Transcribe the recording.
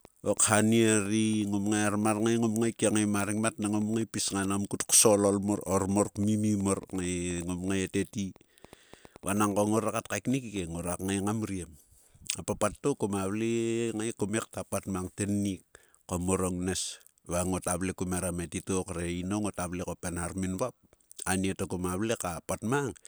o khanie ri i ngom ngae eharmar ngae ngom ngae kiengae mang a rengmat nang ngom ngae pis nang ngam kut ksol olmor orkor mimim mor ngae e ngom ngae eteti. Vanang ko ngrer kat kaeknik ge, ngrua ngae ngam mriem. A papat to koma vle e ngae kom ngae ta pat mang tennik, ko mo o ngness va ngota vle kumerom e titou kre inou ngota vle ko penharim vap, a nieto koma vle ka pat mang,